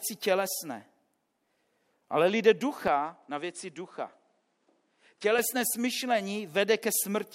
tělesné, ale lidé ducha na věci ducha. Tělesné smyšlení vede ke smrti,